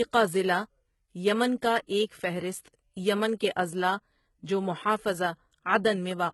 ضلع یمن کا ایک فہرست یمن کے اضلاع جو محافظہ عدن میں